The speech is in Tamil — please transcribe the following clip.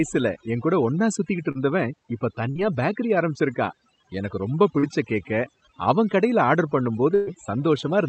வயசுல என் கூட ஒன்னா சுத்திக்கிட்டு இருந்தவன் இப்ப தனியா பேக்கரி ஆரம்பிச்சிருக்கான். எனக்கு ரொம்ப பிடிச்ச கேக்க அவன் கடையில ஆர்டர் பண்ணும் போது சந்தோஷமா